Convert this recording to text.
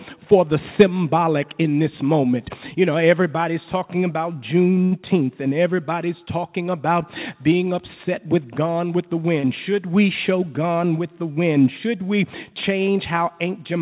for the symbolic in this moment. You know, everybody's talking about Juneteenth and everybody's talking about being upset with with Gone with the Wind? Should we show Gone with the Wind? Should we change how Aunt